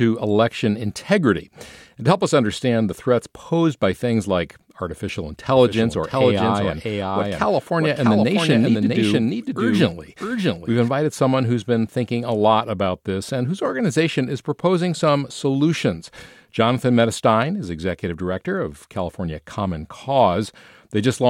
to election integrity. And to help us understand the threats posed by things like artificial intelligence or AI and what California and the nation need to do urgently We've invited someone who's been thinking a lot about this and whose organization is proposing some solutions. Jonathan Mehta Stein is executive director of California Common Cause. They just